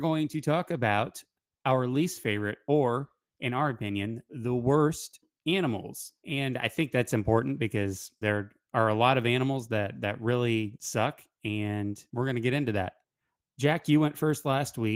going to talk about our least favorite, or in our opinion, the worst animals. And I think that's important because there are a lot of animals that that really suck, and we're going to get into that. Jack, you went first last